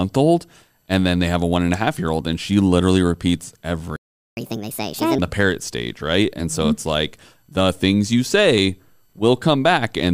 month old. And then they have a one and a half year old, and she literally repeats everything they say. She's right. in the parrot stage, right? And so mm-hmm. it's like the things you say will come back and